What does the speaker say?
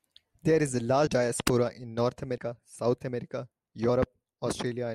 There is a large diaspora in North America, South America, Europe, Australia and